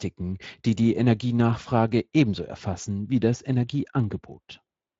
die die Energienachfrage ebenso erfassen wie das Energieangebot.